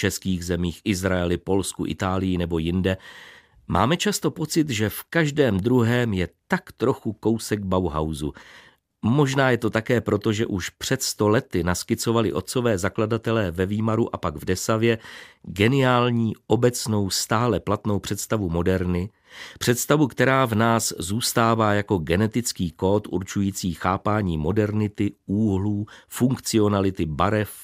českých zemích, Izraeli, Polsku, Itálii nebo jinde, máme často pocit, že v každém druhém je tak trochu kousek Bauhausu, Možná je to také proto, že už před sto lety naskicovali otcové zakladatelé ve Výmaru a pak v Desavě geniální, obecnou, stále platnou představu moderny, představu, která v nás zůstává jako genetický kód určující chápání modernity, úhlů, funkcionality barev,